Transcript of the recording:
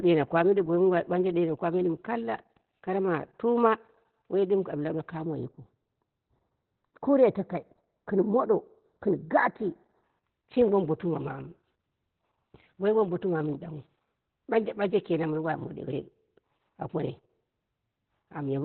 ɗenokwami ɗɨm bo woi ɗenokwami ɗɨm kalla koro ma tuma woi dɨm am lab kamo yikɨu. Kurei takai gɨn modo gɨn gati shimi, wombotuma mamu, woi wombotuma mamu nini danghu, ɓanje ɓanje kenan mɨn wa woi aponoi am yambe